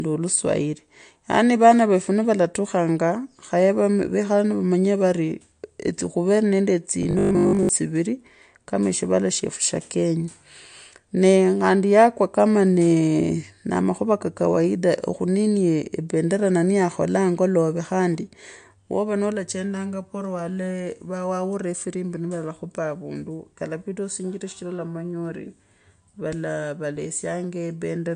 yaani vano refu nwalatukhanga khaye vekhale nivamanye vanii etsi khuvere nande tsinomo nomo tswiri kama shivola shefu sha kenya vee khandiyakwaa kama nee na makhuva ka kwaida okhunya ebendora na niyakhola ongolove khandi avona nola chendanga waalola noo waaura efirimbi valakhupanga havuundi kalafita osinjire shichira olamanye ori vala vale yesyanjia ebendera.